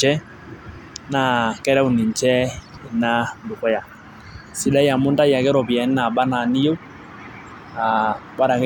na dukuya sidaia akeyie amu intau ake ropiyanu naba ana niyou